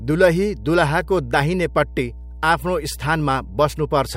दुलही दुलहाको दाहिनेपट्टि आफ्नो स्थानमा बस्नुपर्छ।